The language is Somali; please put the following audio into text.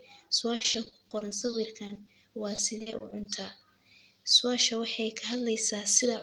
suasha ku qoran sawirkan waa sidee u cuntaa. Suasha waxay kahadleysa sida